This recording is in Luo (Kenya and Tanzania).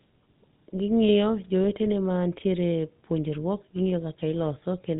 Gi ng'iyo jowetene mantiere e puonjruok kendo gi ng'iyo kaka iloso. Kendo